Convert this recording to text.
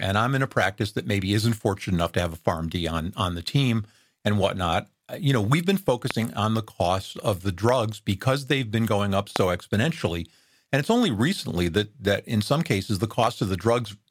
and I'm in a practice that maybe isn't fortunate enough to have a D on on the team and whatnot, uh, you know, we've been focusing on the costs of the drugs because they've been going up so exponentially. And it's only recently that that in some cases the cost of the drugs